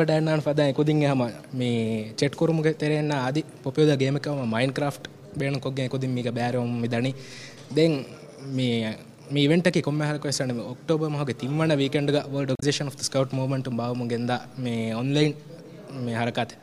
ඇන්නන් පදයි කොතින් හම මේ චෙට්කොරුමක තෙරෙන්න අදි පොපියෝද ගේමකම මයින් ක්‍රෆ් බේන කොක්ග කොතින් මේක බෑරවුම් දනි දෙන් මේ මේවට කොමහරකවසන ඔක්ටෝබ මහක තිම්මන වීකන්ඩ ඩ ගනිේෂන් ස් කවට් මෝමට බවම ගෙද මේ ඔන්ලයින් මේ හරකත්